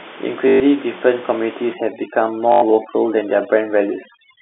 increasingly different communities have become more vocal than their brand values